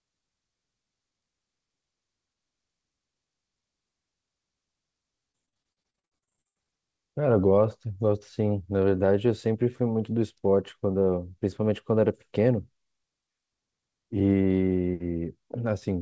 Cara, eu gosto, gosto sim. Na verdade, eu sempre fui muito do esporte, quando, eu- principalmente quando eu era pequeno. E assim,